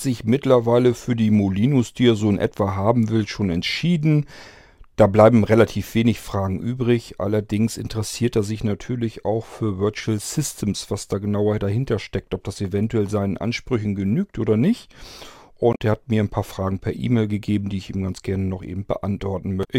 sich mittlerweile für die Molinos, die er so in etwa haben will, schon entschieden. Da bleiben relativ wenig Fragen übrig. Allerdings interessiert er sich natürlich auch für Virtual Systems, was da genauer dahinter steckt, ob das eventuell seinen Ansprüchen genügt oder nicht. Und er hat mir ein paar Fragen per E-Mail gegeben, die ich ihm ganz gerne noch eben beantworten Ich